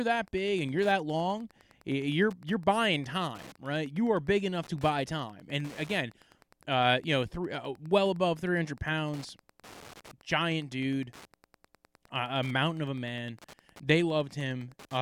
that big and you're that long, you're you're buying time, right? You are big enough to buy time. And again, uh, you know, three, uh, well above 300 pounds, giant dude, uh, a mountain of a man. They loved him.